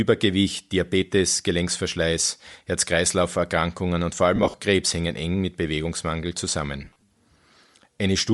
Übergewicht, Diabetes, Gelenksverschleiß, Herz-Kreislauf-Erkrankungen und vor allem auch Krebs hängen eng mit Bewegungsmangel zusammen. Eine